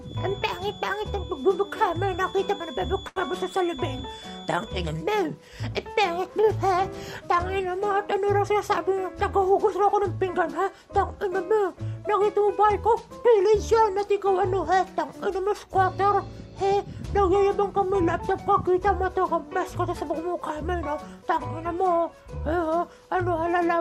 Ang pangit-pangit ng pagbubukha mo. Nakita mo na babukha mo sa salubin. Tang ina mo. At pangit mo, ha? Tang ina mo. At ano raw sinasabi mo? Nagahugos na ako ng pinggan, ha? Tang ina mo. Nakitubay ko. Pili siya na ikaw ano, ha? Tang ina mo, squatter. He, nagyayabang ka may laptop ka, kita mo to, kampas ko sa mukha mo, no? Tangin na mo, he, ano, halalaban